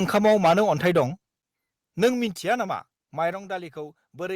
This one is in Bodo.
ओंखामआव मानो अनथाय दं? नों मिन्थिया नामा मायरं-दालिखौ बोरै